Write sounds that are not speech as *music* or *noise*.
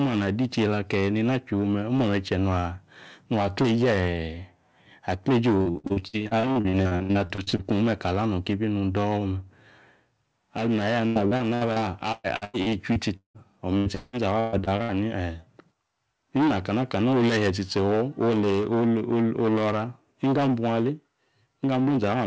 Omu alena aditsi ke nena achu yiwu mee, omuame *hesitation* nung akleje *hesitation* otsi ali injiwi natotsi kung me̱ ka la nung kibi nung do̱o̱ me̱. *hesitation* aleni aba ichwi ta, o̱me̱ tsitsi ni nzahu aba adare ani e̱e̱ inina, kana kana olehie tsitsi *hesitation* or olora inggo ambung ale, inggo ambung nzahu